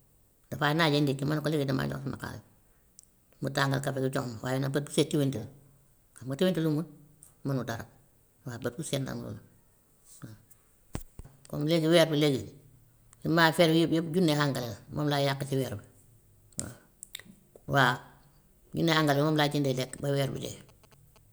dafay naajee ndékki ma ne ko dee may jox suma xaalis, mu tàngal kafe bi jox ma, waaye nag bët bu set twenty la, xam nga twenty lu mu mun, munul dara, waa bët bu set nag loolu la waa. Comme léegi weer bi léegi mun naa frais ba junne anglais la moom laay yàq si weer bi waa. Waa junne anglais moom laay jëndee lekk ba weer bi dee.